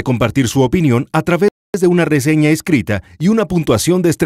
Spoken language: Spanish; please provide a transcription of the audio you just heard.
compartir su opinión a través de una reseña escrita y una puntuación de